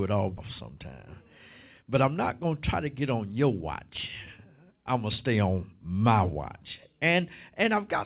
it all by sometime, but I'm not going to try to get on your watch. I'm going to stay on my watch. And, and I've got